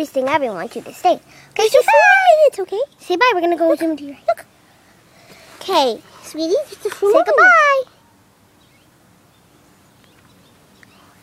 thing I ever want you to stay. Okay, so four minutes, okay? Say bye. We're going to go look. zoom to your Look. Okay, sweetie. Just a few say minutes. goodbye.